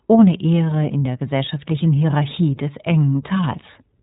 ohne Ehre in der gesellschaftlichen Hierarchie des engen Tals.